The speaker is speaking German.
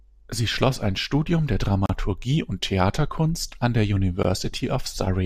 Sie schloss ein Studium der Dramaturgie und Theaterkunst an der University of Surrey